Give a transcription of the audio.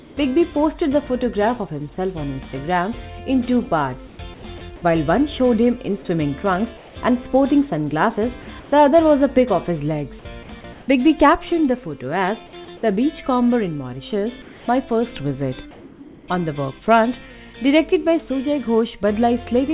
Big B posted the photograph of himself on Instagram in two parts. While one showed him in swimming trunks and sporting sunglasses, the other was a pic of his legs. Big B captioned the photo as the Beachcomber in Mauritius, my first visit. On the work front, directed by Sujoy Ghosh, Badla is slated